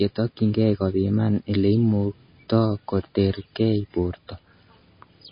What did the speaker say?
chetokyingei kopiman ileimukto koterkei borto.